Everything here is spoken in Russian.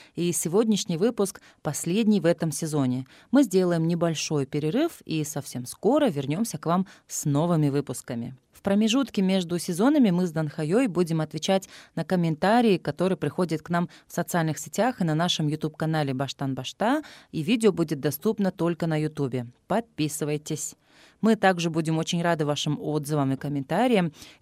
и сегодняшний выпуск последний в этом сезоне. Мы сделаем небольшой перерыв и совсем скоро вернемся к вам с новыми выпусками. В промежутке между сезонами мы с Данхайой будем отвечать на комментарии, которые приходят к нам в социальных сетях и на нашем YouTube-канале Баштан Башта, и видео будет доступно только на YouTube. Подписывайтесь. Мы также будем очень рады вашим отзывам и комментариям,